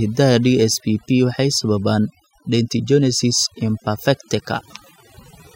hiddaha DSPP waxay sababaan dentinogenesis imperfectaka.